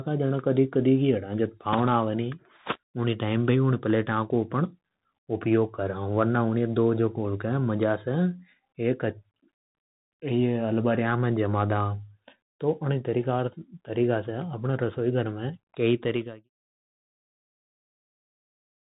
राखा जद फा व णा आवे नि उनी टाइम पर ही अप ण उनी पलेटा को उपयोग करा नि तो उने धो झकोल के मजा से आलबारीआ मे जमा दा। तो अनि तरीका से अप ने रसोई घर मे कैई तरीका की पलेटा मले।